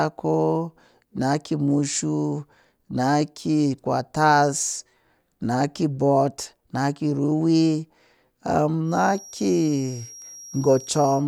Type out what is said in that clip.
naki mushu, naki kwatas, naki bot naki ruwi naki gochom